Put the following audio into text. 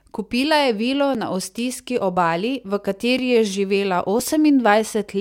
Kupila je vilo na ostijski obali, v kateri je živela osemindvajset